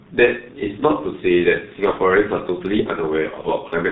that is not to say that Singaporeans are totally unaware about climate